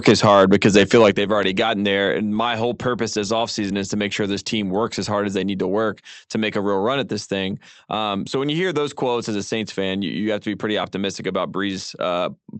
as hard because they feel like they've already gotten there. And my whole purpose as offseason is to make sure this team works as hard as they need to work to make a real run at this thing. Um, so when you hear those quotes as a Saints fan, you, you have to be pretty optimistic about Brees uh,